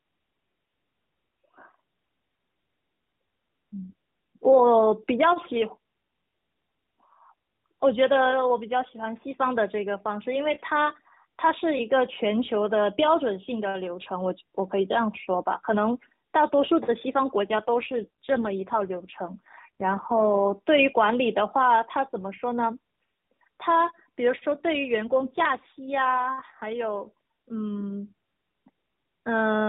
我比较喜我觉得我比较喜欢西方的这个方式，因为它它是一个全球的标准性的流程，我我可以这样说吧，可能大多数的西方国家都是这么一套流程。然后对于管理的话，它怎么说呢？它比如说对于员工假期呀、啊还有嗯嗯、